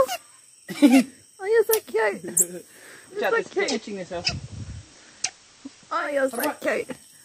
oh, you're so cute. Watch you're out, so they're cute. itching themselves. Oh, you're so right. cute.